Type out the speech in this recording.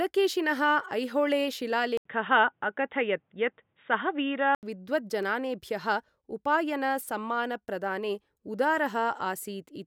पुलकेशिनः ऐहोळे शिलालेखः अकथयत् यत् सः वीर विद्वद् जनानेभ्यः उपायन सम्मान प्रदाने उदारः आसीत्